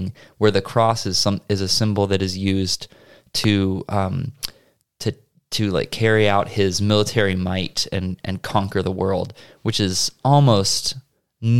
where the cross is some is a symbol that is used to um, to to like carry out his military might and and conquer the world, which is almost